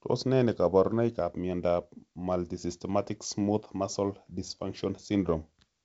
Tos ne kaborunoikap miondop multisystemic smooth muscle dysfunction syndrome?